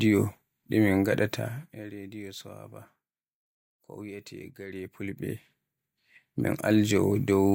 rediyo ɗi min gaɗaata e rediyo Sawaba, ko wiyeete "Gare Fulɓe" min aljo dow